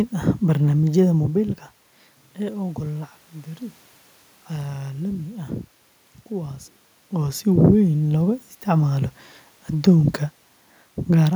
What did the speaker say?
mid ah barnaamijyada moobilka ee oggol lacag diris caalami ah, kuwaas oo si weyn looga isticmaalo adduunka, gaar